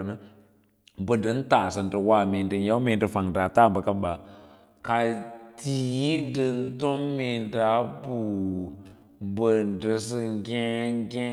na. mba nda taasa nda wa mee ndan yau nda fang nda wa mee ndan yau nda feng daa taa baku waba kai tii ndan tom mee daaa pu mba ndasa nyek njek